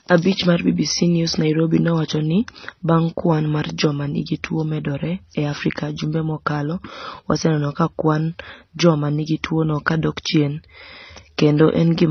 Abich mar BBC ni ews niairobi nowacho nii banig' kwani mar joma niigi tuo medore e Afrika jumbe mokalo waseni eno kwani mar joma niigi tuono ka dok chieni, eni gima